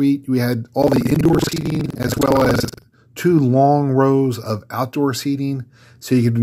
suite. We had all the indoor seating as well as two long rows of outdoor seating so you could